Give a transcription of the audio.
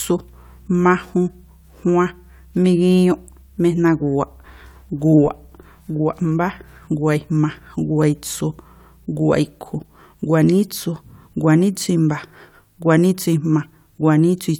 majun, juan, migiñuꞌ, mejnagu̱wa̱ꞌ, gu̱wa̱ꞌ, gu̱wa̱ꞌ mbá, gu̱wa̱ꞌ e̱jma̱, gu̱wa̱ꞌ i̱tsu̱, gu̱wa̱ꞌ i̱khu̱, gu̱wa̱ꞌ nítsu, gu̱wa̱ꞌ nítsu i̱mba̱, gu̱wa̱ꞌ nítsu i̱jma̱, gu̱wa̱ꞌ nítsu